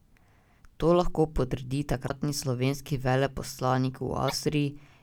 To lahko potrdi takratni slovenski veleposlanik v Avstriji